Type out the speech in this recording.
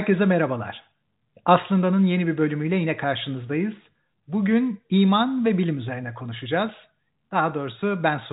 Herkese merhabalar. Aslında'nın yeni bir bölümüyle yine karşınızdayız. Bugün iman ve bilim üzerine konuşacağız. Daha doğrusu ben